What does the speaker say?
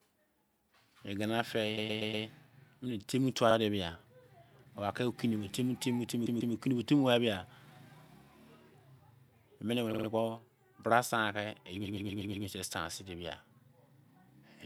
igene feh te. nu tua de bia. okini temn. temn. hia. emene akpo bra san, ye. bo san